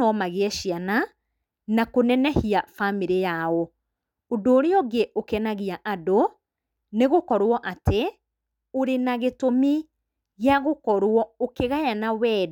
no magĩe ciana na kũnenehia bamĩrĩ yao. Ũndũ ũrĩa ũngĩ ũkenagia andũ nĩ gũkorwo atĩ ũrĩ na gĩtũmi gĩagũkorwo ũkĩgayana